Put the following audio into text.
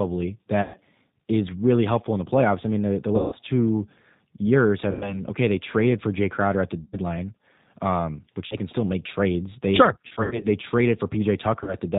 probably that is really helpful in the playoffs. I mean, the the last two years have okay. They traded for Jay Crowder at the deadline, um, which can still make trades. They sure. traded they traded for PJ Tucker at the